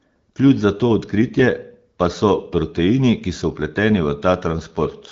Ključ za to odkritje pa so proteini, ki so vpleteni v ta transport.